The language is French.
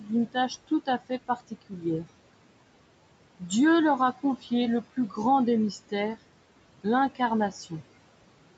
d'une tâche tout à fait particulière. Dieu leur a confié le plus grand des mystères, l'incarnation.